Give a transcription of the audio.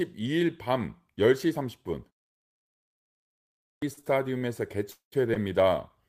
12일 밤 10시 30분 스타디움에서 개최됩니다.